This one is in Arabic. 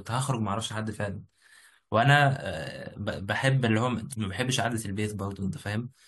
هخرج ما اعرفش حد فعلا وانا آه ب- بحب اللي هو ما بحبش قعدة البيت برضه انت فاهم